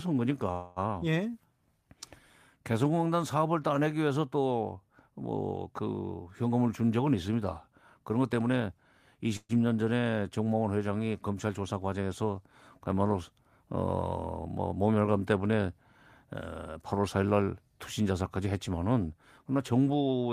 온 거니까. 예. 개성공단 사업을 따내기 위해서 또 뭐 그 현금을 준 적은 있습니다. 그런 것 때문에 20년 전에 정몽원 회장이 검찰 조사 과정에서 그야말로 어뭐 모멸감 때문에 8월 어, 4일날 투신 자살까지 했지만은 그러나 정부에서는